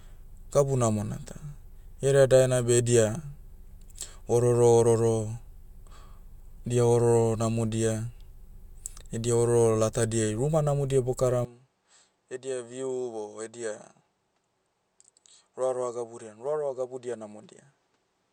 gabu namona ta. Hereadaena beh edia, ororo ororo, dia ororo namodia, edia ororo latadiai ruma namodia bokaram, edia view o edia, roaroa gabudian roaroa gabudia namodia.